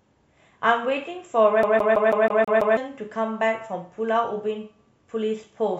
I'm waiting for Remington to come back from Pulau Ubin Police Post